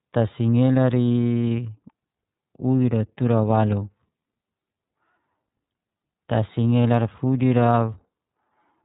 tasingelar i ui ra tura waluk, tasingelar furi ra,